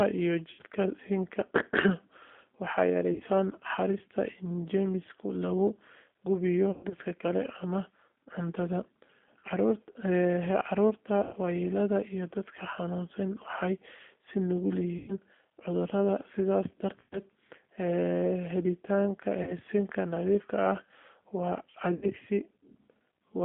iyo jikada sinks-ka waxay yareyneysaa halista in jeermis lagu gudbiyo dadka kale ama cuntada. Carruurta, waayeelka, iyo dadka xanuunsan waxay u nugul yihiin cudurradaas, sidaas darteedna, helitaanka sinks nadiif ah oo la